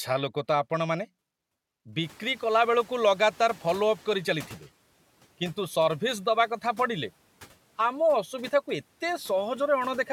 ଲୋକ ତ ଆପଣମାନେ, ବିକ୍ରି କଲା ବେଳକୁ ଲଗାତାର ଫଲୋ ଅପ୍ କରିଚାଲିଥିବେ, କିନ୍ତୁ ସର୍ଭିସ୍ ଦବା କଥା ପଡ଼ିଲେ, ଆମ ଅସୁବିଧାକୁ ଏତେ ସହଜରେ ଅଣଦେଖା